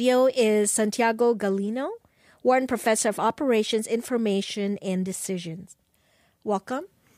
is Santiago Gallino, Wharton Professor of Operations, Information, and Decisions. Welcome.